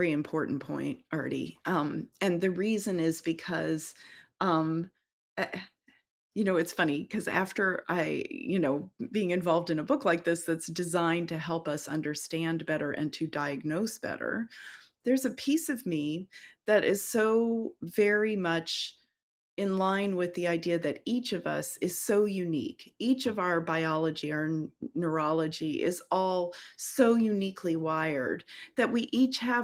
important point, Artie. Um, and the reason is because, um, eh, you know, it's funny because after I, you know, being involved in a book like this that's designed to help us understand better and to diagnose better, there's a piece of me that is so very much in line with the idea that each of us is so unique. Each of our biology, our neurology is all so uniquely wired that we each have